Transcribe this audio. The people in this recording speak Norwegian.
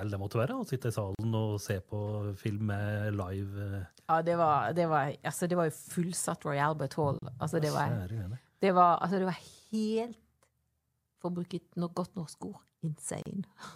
det måtte være å sitte i salen og se på film live. Eh. Ja, det var, det var, altså, det var jo fullsatt Roy Albert Hall. Mm. Altså, det, var, det, var, altså, det var helt for å bruke et godt norsk ord insane.